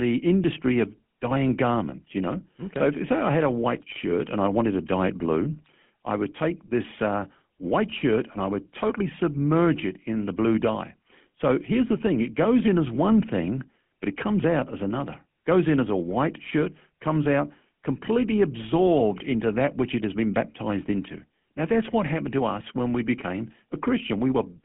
the industry of dyeing garments, you know? Okay. So if, say I had a white shirt and I wanted to dye it blue, I would take this uh, white shirt and I would totally submerge it in the blue dye. So here's the thing it goes in as one thing, but it comes out as another. Goes in as a white shirt, comes out completely absorbed into that which it has been baptized into. Now, that's what happened to us when we became a Christian. We were